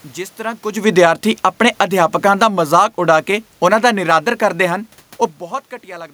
ਜਿਸ ਤਰ੍ਹਾਂ ਕੁਝ ਵਿਦਿਆਰਥੀ ਆਪਣੇ ਅਧਿਆਪਕਾਂ ਦਾ ਮਜ਼ਾਕ ਉਡਾ ਕੇ ਉਨ੍ਹਾਂ ਦਾ ਨਿਰਾਦਰ ਕਰਦੇ ਹਨ, ਉਹ ਬਹੁਤ ਘਟੀਆ ਲੱਗਦਾ